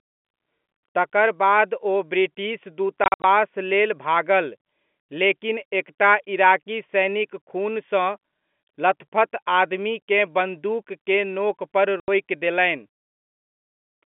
तकर बाद ओ ब्रिटिश दुतावास लेल भागल, लेकिन एकटा इराकी सैनिक खून सँ लथपथ आदमी केँ बन्दूक के नोक पर रोकि देलनि।